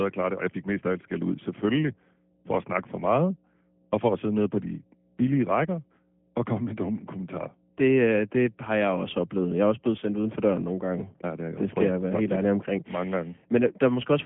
bedre klare det, og jeg fik mest af alt skal ud, selvfølgelig, for at snakke for meget, og for at sidde nede på de billige rækker, og komme med dumme kommentarer det, øh, det har jeg også oplevet. Jeg er også blevet sendt uden for døren nogle gange. Ja, det, det skal jeg være helt ærlig omkring. Mange gange. Men øh, der er måske også